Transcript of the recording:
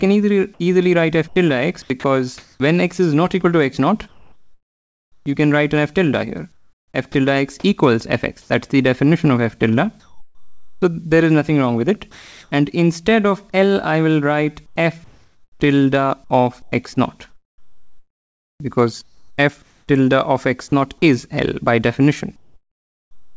can either, easily write f tilde x because when x is not equal to x naught, you can write an f tilde here. f tilde x equals fx. That's the definition of f tilde. So there is nothing wrong with it. And instead of L, I will write f tilde of x naught because f tilde of x naught is L by definition.